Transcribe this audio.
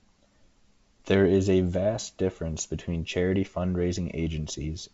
There is a vast difference between charity fundraising agencies